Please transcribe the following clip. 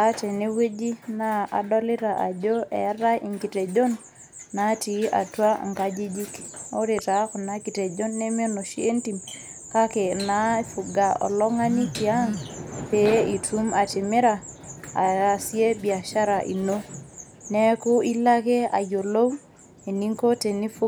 tenewueji adolita ajo etae nkitejon natii atua nkajijik. Ore taa kuna kitejon neme inoshi entim kake inaifuga oltung'ani tiang' pee itum atimira aasie biashara ino. Neeku ilo ake ayiolou eningo tenifuga